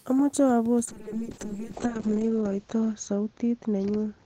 amoje apos olemi tuget ab neigoito sauti nenyun